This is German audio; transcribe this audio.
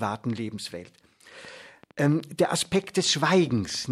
privaten Lebenswelt. Ähm, der Aspekt des Schweigens,